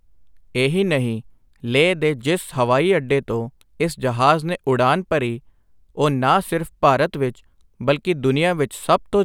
ਇਹੀ ਨਹੀਂ ਲੇਹ ਦੇ ਜਿਸ ਹਵਾਈ ਅੱਡੇ ਤੋਂ ਇਸ ਜਹਾਜ਼ ਨੇ ਉਡਾਨ ਭਰੀ, ਉਹ ਨਾ ਸਿਰਫ ਭਾਰਤ ਵਿੱਚ, ਬਲਕਿ ਦੁਨੀਆ ਵਿੱਚ ਸਭ ਤੋਂ